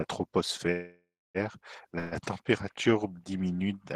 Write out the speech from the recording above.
troposphère, la température diminue